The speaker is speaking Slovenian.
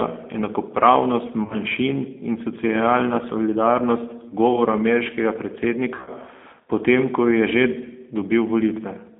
enakopravnost manjšin in socialna solidarnost v govoru ameriškega predsednika, potem ko je že dobil volitve?